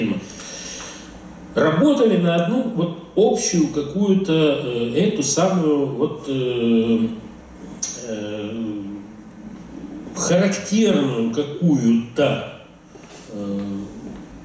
фильма, работали на одну вот общую какую-то э, эту самую вот э, э, характерную какую-то э,